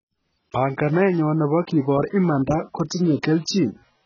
"Panganenyon nebo kibor imanda kotinye kelchin."